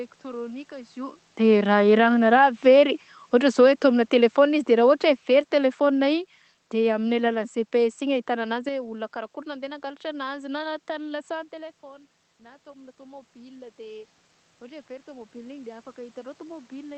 electronique izy io de raha erahagna raha very ôhatra hoe zao atao amy telephone izy de ra ôhatra hoe very telephone igny de amin'ny alalany GPS igny ahitagna ananjy hoe olona karakôry nande nangalatra ananzy na la tany nilatsahan'ny telephone na atao aminà tômôbil de ôhatra hoe very tômôbil igny de afaka itanao tômôbil igny